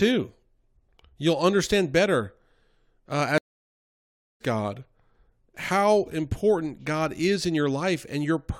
too, you'll understand better uh, as God how important God is in your life and your